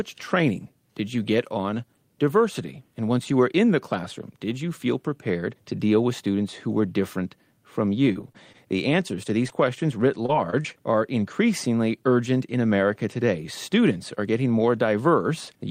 much training did you get on diversity? And once you were in the classroom, did you feel prepared to deal with students who were different from you? The answers to these questions, writ large, are increasingly urgent in America today. Students are getting more diverse. The